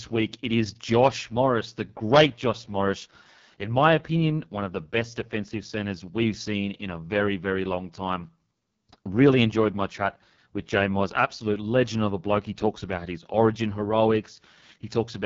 week it is Josh Morris, the great Josh Morris. In my opinion, one of the best defensive centers we've seen in a very, very long time. Really enjoyed my chat with Jay Moz. Absolute legend of a bloke. He talks about his origin heroics. He talks about